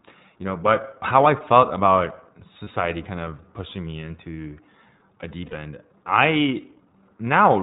you know, but how I felt about society kind of pushing me into a deep end. I now